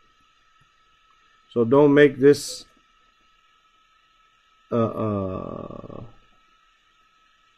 so don't make this uh, uh,